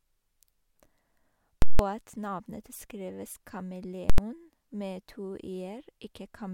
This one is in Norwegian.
Og at navnet skrives kameleon - med to e-er - ikke